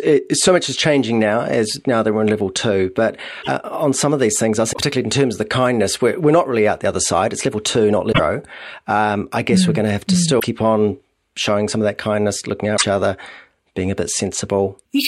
so much is changing now. As now that we're in level two, but uh, on some of these things, I think, particularly in terms of the kindness, we're, we're not really out the other side. It's level two, not level zero. Um, I guess mm we're going to have to mm still keep on showing some of that kindness, looking out other, being a bit sensible. You